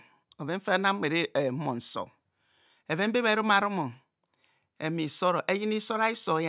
bhoven fona mmere humor nsor bheven be bheru ma rumo. ehumor isor. eyina nsor a'hisor